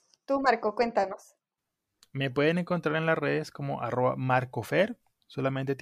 Tú, Marco, cuéntanos. Me pueden encontrar en las redes como arroba marcofer. Solamente